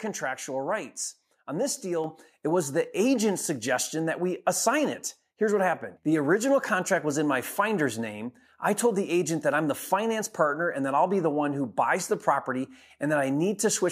contractual rights. On this deal, it was the agent's suggestion that we assign it. Here's what happened. The original contract was in my finder's name. I told the agent that I'm the finance partner and that I'll be the one who buys the property and that I need to switch